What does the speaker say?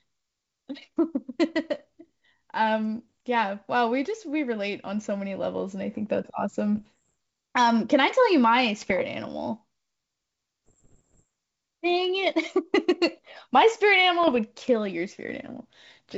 it. Um, yeah. Wow, we just we relate on so many levels, and I think that's awesome. Um, can I tell you my spirit animal? Dang it. My spirit animal would kill your spirit animal.